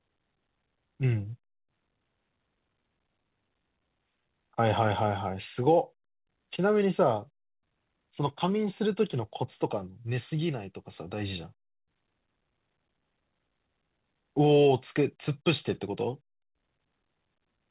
うん。はい、はい、はい、はい。すごっ。ちなみにさ、その仮眠するときのコツとかあんの、寝すぎないとかさ、大事じゃん。おー、つけ、突っ伏してってこと